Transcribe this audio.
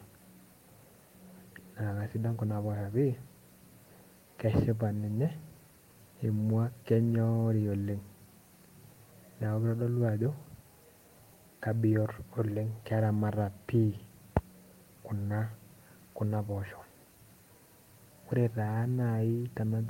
naa kaisidan Kuna oposho pi ,keshipa ninye emwa kenyori oleng' ,neeku kitodolu ajo kebiot keramata pi Kuna poosho. ore taa naaji